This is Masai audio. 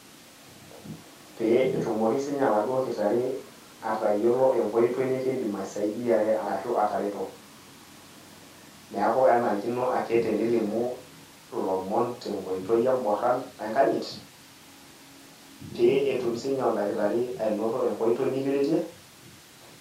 pee etumoki sii ninye oladuoo kitari atayiolo enkoitoi nikidim aisaidiare arashu atareto, neeku kenarikino aketenilimu ilomon te boron ashu tenkoitoi enkanyit, pee etum sii ninye olkitari atayiolo enkoitoi nikiretie,